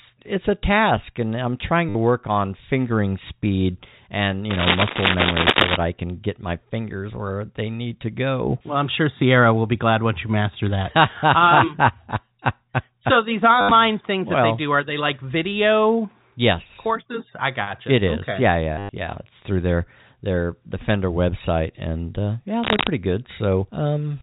it's a task and i'm trying to work on fingering speed and you know muscle memory so that i can get my fingers where they need to go well i'm sure sierra will be glad once you master that um, so these online things well, that they do are they like video yes courses i got you It is. Okay. yeah yeah yeah it's through their their the Fender website, and uh, yeah, they're pretty good. So um,